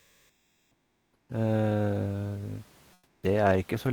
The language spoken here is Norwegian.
Det er ikke så